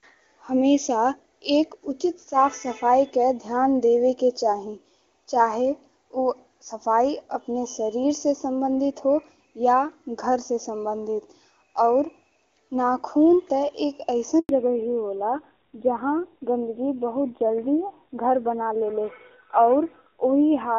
हमेशा एक उचित साफ सफाई के ध्यान देवक चाही। चाहे ऊ सफाई अपने शरीर से संबंधित हो या घर से संबंधित। और नखून ते एक अइसन जगहि होला जहा गंदगी बहुत जल्दी घर बना लेले और ओही